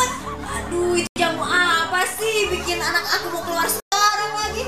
Aduh, itu jamu apa sih bikin anak aku mau keluar sekarang lagi?